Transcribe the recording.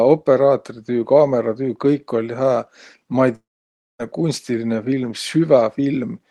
opõraatritüü, kaamõratüü, kõik olľ hää. Ma ei sääne kunstiline film, süvä film.